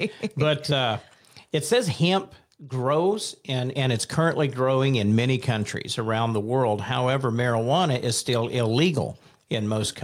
but uh, it says hemp grows and, and it's currently growing in many countries around the world. However, marijuana is still illegal in most